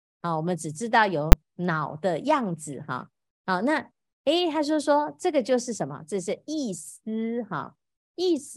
啊？我们只知道有脑的样子哈。好，那诶，他说说这个就是什么？这是意思哈。意思